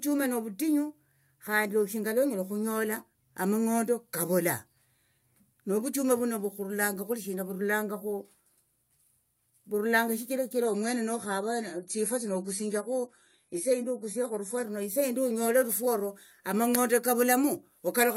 ovuchume novutinyu khandi shinga lwonyola okhunyola amang'ondo kavula novuchume vuno vurulanga khulishina vurulanga khu vurulanga shichira chira omwene nokhava tsifwa tsino okusinjakhu isa yindi okusiekho orufwa runo isa yindi onyole orufwa oro amang'ondo kavulamu okalukha